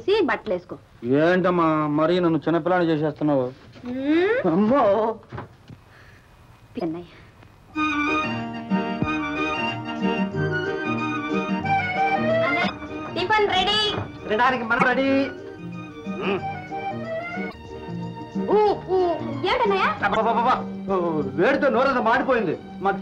చేసి బట్టలు వేసుకో ఏంటమ్మా మరి నన్ను చిన్నపిల్లని చేసేస్తున్నావు అమ్మో టిఫిన్ రెడీ తినడానికి రెడీ వేడితో నోరంతా మాడిపోయింది మా